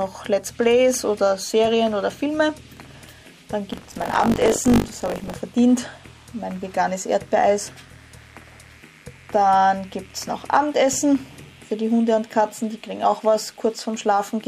noch Let's Plays oder Serien oder Filme. Dann gibt es mein Abendessen, das habe ich mir verdient, mein veganes Erdbeereis. Dann gibt es noch Abendessen, Gäste, die Hunde und Katzen, die kriegen auch was kurz vorm Schlafen